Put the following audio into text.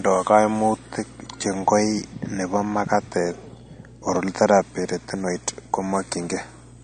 kaimutik che ngoy nebo makatet, oral therapy retinoid komokyin keey.